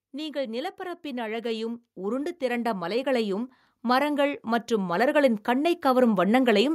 நீங்கள் நிலப்பரப்பின் அழகையும், உருண்டு திரண்ட மலைகளையும் மரங்கள் மற்றும் மலர்களின் கண்ணைக் கவரும் வண்ணங்களையும்